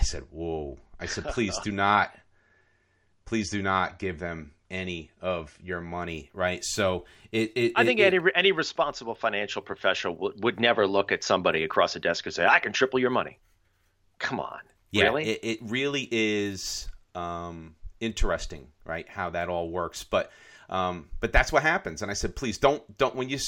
said whoa i said please do not please do not give them any of your money, right? So it. it I think it, any any responsible financial professional would, would never look at somebody across a desk and say, "I can triple your money." Come on, yeah, really? It, it really is um, interesting, right? How that all works, but. Um, but that's what happens. And I said, please don't, don't, when you, as